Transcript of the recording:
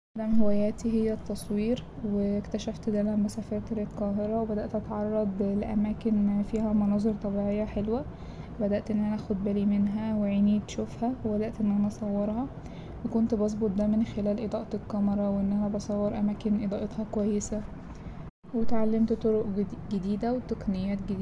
أقدم هواياتي هي التصوير واكتشفت ده لما سافرت للقاهرة وبدأت أتعرض لأماكن فيها مناظر طبيعية حلوة بدأت إن أنا أخد بالي منها وعيني تشوفها وبدأت إن أنا اصورها وكنت بظبط ده من خلال إضاءة الكاميرا وإن أنا بصور أماكن اضاءتها كويسة واتعلمت طرق ج- جديدة وتقنيات